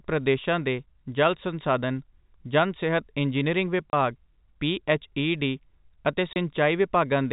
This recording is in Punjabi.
ਪ੍ਰਦੇਸ਼ਾਂ ਦੇ ਜਲ ਸੰਸਾਧਨ, ਜਨ ਸਿਹਤ ਇੰਜੀਨੀਅਰਿੰਗ ਵਿਭਾਗ ਪੀਐੱਚਈਡੀ ਅਤੇ ਸਿੰਚਾਈ ਵਿਭਾਗਾਂ